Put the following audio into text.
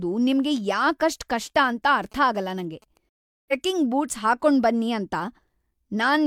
ನಿಮ್ಗೆ ಯಾಕಷ್ಟ್‌ ಕಷ್ಟ ಅಂತ ಅರ್ಥಾಗಲ್ಲ ನಂಗೆ. ಟ್ರೆಕ್ಕಿಂಗ್ ಬೂಟ್ಸ್‌ ಹಾಕೊಂಡ್ಬನ್ನಿ ಅಂತ ನಾನ್